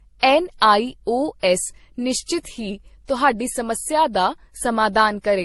N I O S ਨਿਸ਼ਚਤ ਹੀ ਤੁਹਾਡੀ ਸਮੱਸਿਆ ਦਾ ਸਮਾਧਾਨ ਕਰੇਗਾ।